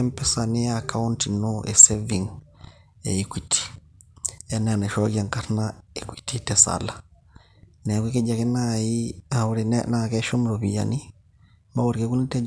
mpesa niya account ino e saving e Equity. Enaa enaishooki enkarna Equity Tesala. Neeku ekeji ake naai, na ore na keshum iropiyiani, mpaka olkekun litejo